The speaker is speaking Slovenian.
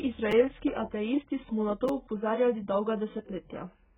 izraelski ateisti smo na to opozarjali dolga desetletja.